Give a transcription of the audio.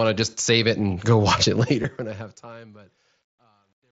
to just save it and go watch it later when I have time. But um, they're